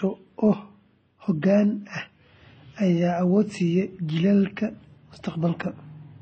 oo xooggan ayaa awood siiya jiilalka mustaqbalka .